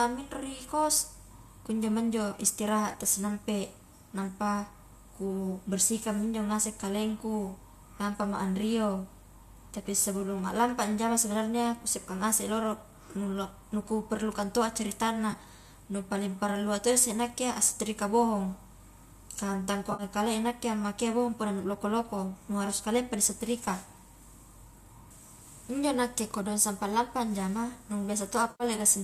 minro ri kost, kunjoma njo istirahat ta sinampe nampa ku bersihkanmi injo ngaseng kalengku, nampama anrio, tapi sebelum alampa anjama sebenarnya ia kusiapkan ngase loro nu kuperlukan to a ceritanna, nu paling parallua tosseng nakke iya astrika bohong kah tangkohakalea nakke ammakea bohong punna nu loko-loko, nu harus kaleappa ni setrika, injo nakke kodong sampang lampa a anjama nu biasa to a pole kasing